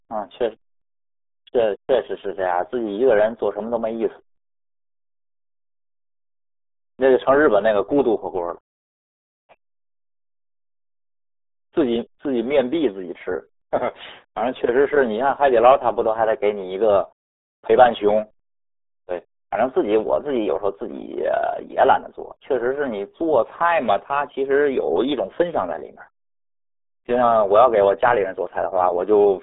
啊，确实确确实是这样，自己一个人做什么都没意思，那就成日本那个孤独火锅了。自己自己面壁自己吃，反正确实是你看海底捞，它不都还得给你一个陪伴熊？对，反正自己我自己有时候自己呃也懒得做，确实是你做菜嘛，它其实有一种分享在里面儿就像我要给我家里人做菜的话，我就